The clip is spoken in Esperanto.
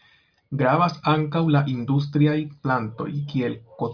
Gravas ankaŭ la industriaj plantoj kiel